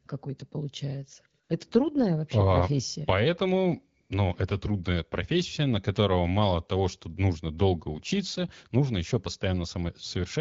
какой-то получается. Это трудная вообще а, профессия. Поэтому, ну, это трудная профессия, на которого мало того, что нужно долго учиться, нужно еще постоянно самосовершенствоваться